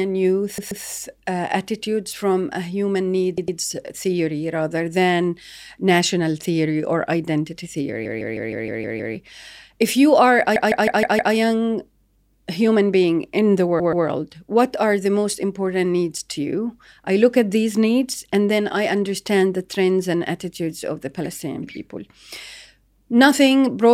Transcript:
youth uh, attitudes from a human needs theory rather than national theory or identity theory. If you are a young human being in the world what are the most important needs to you i look at these needs and then i understand the trends and attitudes of the palestinian people nothing brought